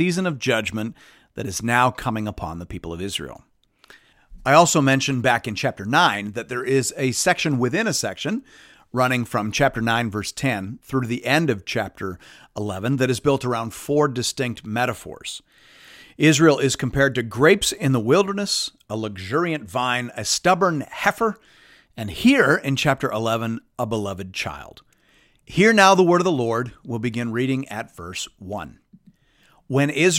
season of judgment that is now coming upon the people of Israel. I also mentioned back in chapter 9 that there is a section within a section running from chapter 9, verse 10 through to the end of chapter 11 that is built around four distinct metaphors. Israel is compared to grapes in the wilderness, a luxuriant vine, a stubborn heifer, and here in chapter 11, a beloved child. Hear now the word of the Lord. We'll begin reading at verse 1. When